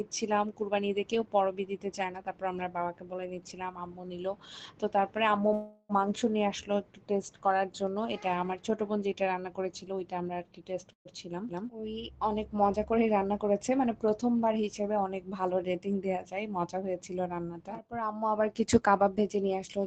নিচ্ছিলাম কুরবানি দেখেও পরবি দিতে চায় না তারপর আমরা বাবাকে বলে নিচ্ছিলাম আম্মু নিল তো তারপরে আম্মু মাংস নিয়ে আসলো একটু টেস্ট করার জন্য এটা আমার ছোটো বোন যেটা রান্না করেছিল ওইটা আমরা আর কি টেস্ট করছিলাম ওই অনেক মজা করে রান্না করেছে মানে প্রথমবার হিসেবে অনেক ভালো রেটিং দেওয়া যায় মজা হয়েছিল রান্নাটা তারপর আম্মু আবার কিছু কাবাব ভেজে নিয়ে আসলো